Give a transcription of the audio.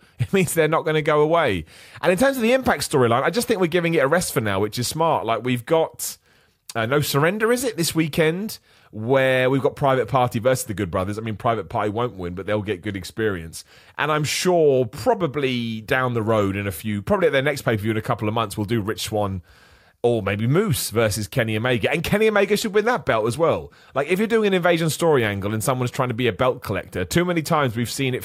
It means they're not going to go away. And in terms of the impact storyline, I just think we're giving it a rest for now, which is smart. Like we've got uh, No Surrender, is it, this weekend? Where we've got Private Party versus the Good Brothers. I mean, Private Party won't win, but they'll get good experience. And I'm sure probably down the road in a few, probably at their next pay per view in a couple of months, we'll do Rich Swann or maybe Moose versus Kenny Omega. And Kenny Omega should win that belt as well. Like, if you're doing an invasion story angle and someone's trying to be a belt collector, too many times we've seen it